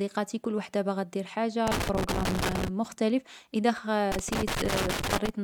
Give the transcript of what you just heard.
صحاباتي كل وحدة باغا دير حاجة، البروغرام مختلف. إذا اضطريت